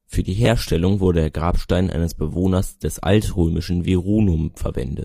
Für die Herstellung wurde der Grabstein eines Bewohners des alt-römischen Virunum verwendet.